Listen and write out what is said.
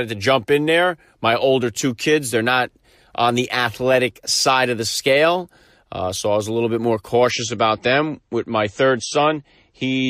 to jump in there. My older two kids, they're not on the athletic side of the scale. Uh, so I was a little bit more cautious about them. With my third son, he's